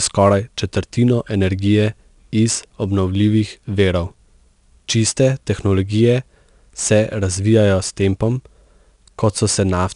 skoraj četrtino energije iz obnovljivih virov, čiste tehnologije se razvijajo s tempom, kot so se naftne